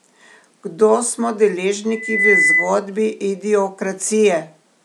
Kdo smo deležniki v zgodbi idiokracije?